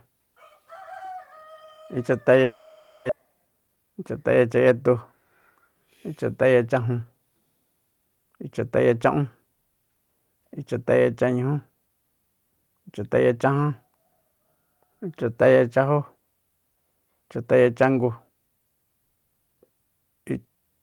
ichateyachajin ichateyachanyatu ichateyachajun ichateyacha'ún ichateyachanñujú ichateyachajan ichateyachanjo ichateyachangu